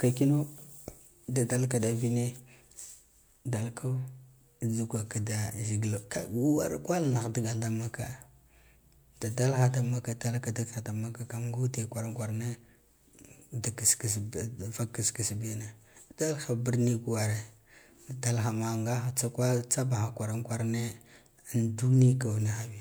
ka kino da duka da vine dalko jhugwaka da zigilo kai war kwar nah gigal da makka da dalha da makka dalha dikha da makka kam ugude da kwaran kwarane dik kass kass bi vak kass kass bina dalha da birni ki ware dalhama ngha tsa kal tsabaha kwaren kwaren an duniko niha bi